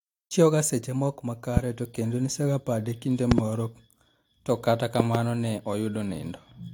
Ochiewo ga seche ma ok makare to kendo nsega pade kinde moro to kata kamano ne oyudo nindo."